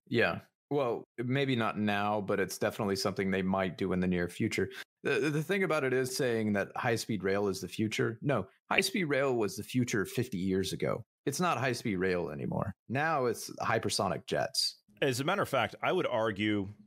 Yeah. Well, maybe not now, but it's definitely something they might do in the near future. The, the thing about it is saying that high speed rail is the future. No, high speed rail was the future 50 years ago. It's not high speed rail anymore. Now it's hypersonic jets. As a matter of fact, I would argue